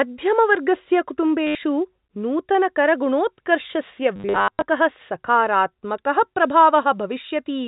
मध्यमवर्गस्य कुटुम्बेषु नूतनकरगुणोत्कर्षस्य व्यापकः सकारात्मकः प्रभावः भविष्यति